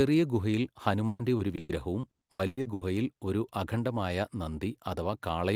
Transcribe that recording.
ചെറിയ ഗുഹയിൽ ഹനുമാന്റെ ഒരു വിഗ്രഹവും വലിയ ഗുഹയിൽ ഒരു അഖണ്ഡമായ നന്ദി അഥവാ കാളയും